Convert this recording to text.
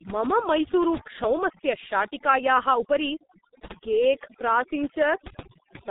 मम मैसूरुक्षौमस्य शाटिकायाः उपरि केक् प्रासिञ्चत्